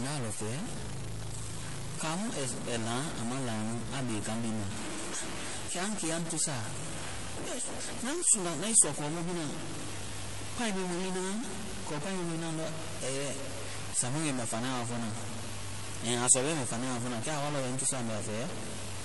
lɔ fɛ. Kaŋmu ai laŋ, aa ma laŋ nu. Aa be kaŋ bi ma. Kɛ aŋ ke aŋ tuusa. Na ii sɔ-na ii suŋda kɔ mu bi na, paŋi bi mu ii naa, kɔ paŋi mu ndɔ? Ndɔ ɛ. Saŋmu nge mɛ fania wa fɔna. And aa sɔ bɛ mɛ fania wa fɔna kɛ, aa wa lɔ a yɛ ŋ tuusa mɛ a fɛ,